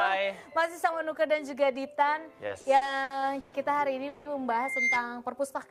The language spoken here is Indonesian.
Masih sama Nuka dan juga Ditan yes. yang kita hari ini membahas tentang perpustakaan.